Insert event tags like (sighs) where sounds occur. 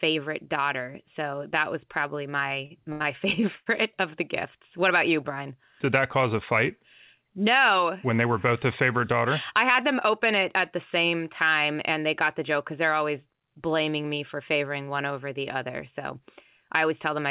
favorite daughter. So that was probably my my (laughs) favorite of the gifts. What about you, Brian? Did that cause a fight? No. When they were both a favorite daughter? (sighs) I had them open it at the same time and they got the joke cuz they're always blaming me for favoring one over the other. So I always tell them